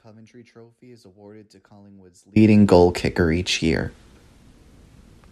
leading goal kicker each year.